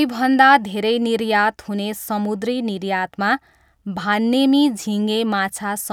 सबैभन्दा धेरै निर्यात हुने समुद्री निर्यातमा भान्नेमी झिङे माछा